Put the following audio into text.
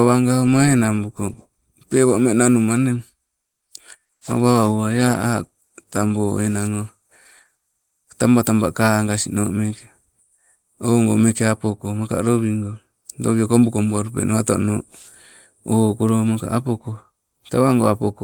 pawa gauma enanagbuko, pepo meng nanuma ne, awa ouai a'- a' tabo enang o tabataba kagasno meke. Ogo meke apo ko naoo lowi go, lowie kobu kobu aluperawa tono, ouko lo maka apo ko, te go apo ko.